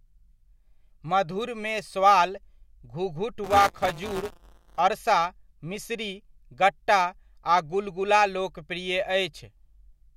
मधुरमे स्वाल, घुघुट वा खजूर, अरसा, मिश्री, गट्टा आ गुलगुला लोकप्रिय अछि।